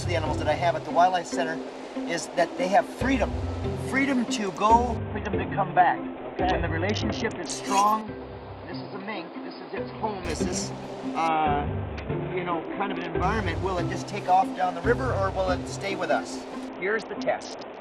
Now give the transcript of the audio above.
of the animals that I have at the Wildlife Center, is that they have freedom. Freedom to go, freedom to come back. Okay. When the relationship is strong, this is a mink, this is its home, this is, uh, you know, kind of an environment, will it just take off down the river or will it stay with us? Here's the test.